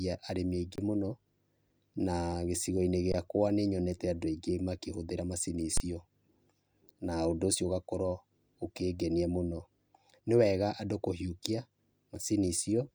arĩmi aingĩ mũno, na gĩcigo-inĩ gĩakwa nĩ nyonete andũ aingĩ makĩhũthĩra macini icio na ũndũ ũcio ũgakorwo ũkĩngenia mũno, nĩ wega andũ kũiyũkia macini icio